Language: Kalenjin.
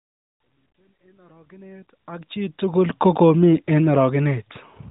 "Komiten en orogenet, ak chi tugul kogomii en orogenet."